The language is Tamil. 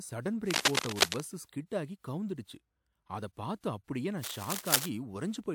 சடன் பிரேக் போட்ட ஒரு பஸ் ஸ்கிட் ஆகி கவுந்திடுச்சு, அதப் பார்த்து அப்படியே நான் ஷாக் ஆகி உறைஞ்சு